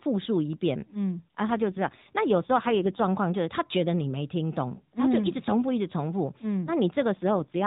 复述一遍，嗯，啊，他就知道。那有时候还有一个状况就是，他觉得你没听懂，他就一直重复，一直重复，嗯，那你这个时候只要